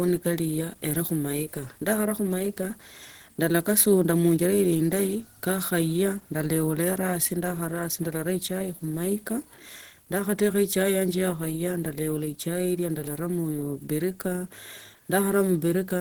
kali nga era khumaika ndakhara khumaika ndalakusunda khunjila ili indayi kakhaiya ndavilila ndeasi ndakharasi ndara echai khumaika ndakhatekha echai yanje yakhaiya ndeula echai ilya ndarala mu birika ndakharaa mu birika